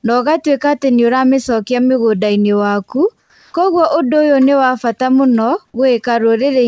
na ũgatuĩka atĩ nĩ ũramĩcokia mũgũnda-inĩ waku. Koguo ũndũ ũyũ nĩ wa bata mũno gwĩka rũrĩrĩ-inĩ